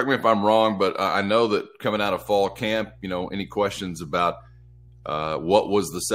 me if I'm wrong, but I know that coming out of fall camp, you know, any questions about uh, what was the